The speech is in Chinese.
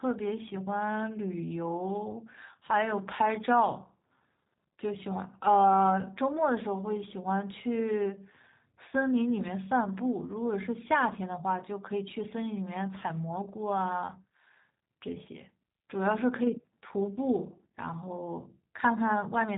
特别喜欢旅游，还有拍照，就喜欢。呃，周末的时候会喜欢去森林里面散步。如果是夏天的话，就可以去森林里面采蘑菇啊，这些，主要是可以徒步，然后看看外面